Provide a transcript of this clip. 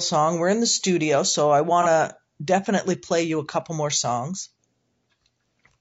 song. We're in the studio, so I want to definitely play you a couple more songs